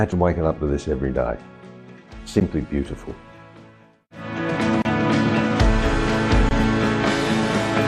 Imagine waking up to this every day. Simply beautiful.